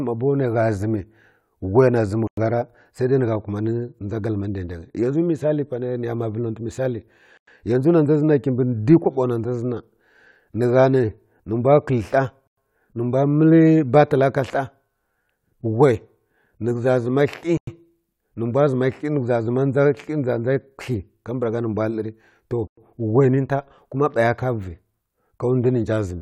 ma bow nə gha zəmi whai na zəm gha ra sai dai ni gha kumani dʒa glam ndaidang yanzu misali ni ya ma vəl nanfə misali yanzu na dʒa zi na kibi di kobo na dʒa zi na hi gha ni nə mbw khəl ha na mbw məl butal ka hə whai no ghə za zəma dli ni mbw dli ni za zəma dʒa hi kabragha ni mbw ləri to whai hə fa ka vi ka ndw ni nja zəm